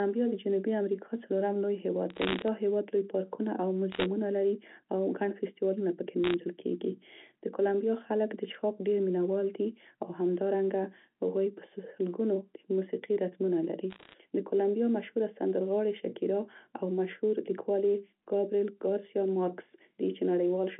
کلمبیا د جنوبي امریکا څلورم لوی هیواد دی. دا هیواد لوی پارکونه او موزیمونه لري او ګڼ فیستیوالونه په کې لمانځل کیګي. د کلمبیا خلک د چښاک ډیر مینه وال دی او همدارنګه هغوی سلګونه د موسیقي ریتمونه لري. د کولمبیا مشهوره سندرغاړې شکیرا او مشهور لیکوال یې ګابریل ګارسیا مارکز دي چې نړیوال